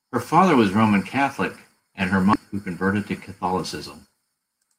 Her father was Roman Catholic and her mother who converted to Catholicism.